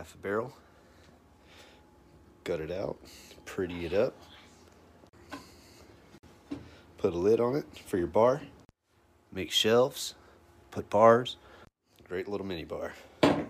half a barrel, gut it out, pretty it up, put a lid on it for your bar, make shelves, put bars, great little mini bar.